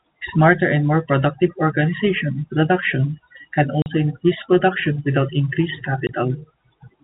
Smarter and more productive organization of production can also increase production without increased capital.